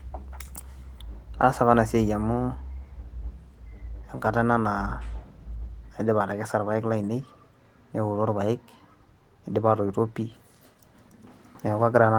aas apa ena siai amu enkata ena naa naidipa atekesa irpayek lainei newoto irpayek idipa aoto pii neeku